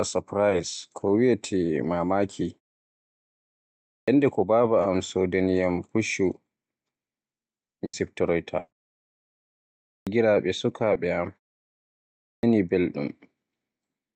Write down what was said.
surprise ko wiyeete "mamaki" yannde ko baba am sodaaniyaam fuccu mi siftoroyta, hiraaɓe sukaaɓe am nani belɗum,